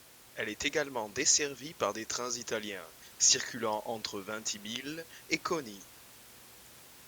Elle est également desservie par des trains italiens, circulant entre Vintimille et Coni.